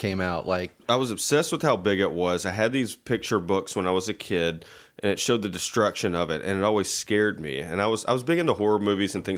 came out, like I was obsessed with how big it was. I had these picture books when I was a kid and it showed the destruction of it and it always scared me and i was i was big into horror movies and things